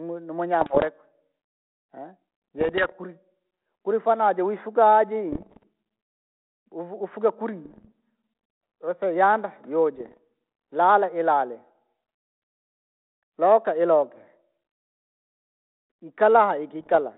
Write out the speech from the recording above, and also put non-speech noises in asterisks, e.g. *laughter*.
ni munyama anileu, *hesitation* zaidi ya kuri, kuri fanaa jo uifage jii. ufu- ufuge kuri, ose yaanda yauje, lala ilalee, loolea iloke, ikalaa yaleiikalaa,